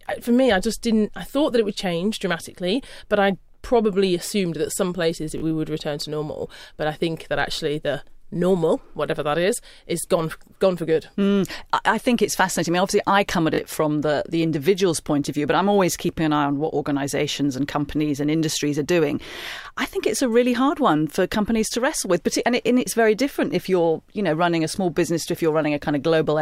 for me, I just didn't, I thought that it would change dramatically, but I probably assumed that some places we would return to normal. But I think that actually the normal, whatever that is, is gone gone for good. Mm, I think it's fascinating. I mean, obviously, I come at it from the the individual's point of view, but I'm always keeping an eye on what organisations and companies and industries are doing. I think it's a really hard one for companies to wrestle with, but it, and, it, and it's very different if you're you know running a small business to if you're running a kind of global